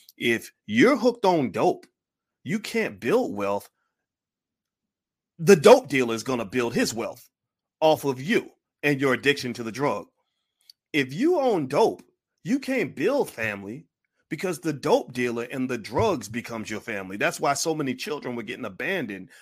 If you're hooked on dope, you can't build wealth the dope dealer is going to build his wealth off of you and your addiction to the drug. If you own dope, you can't build family because the dope dealer and the drugs becomes your family. That's why so many children were getting abandoned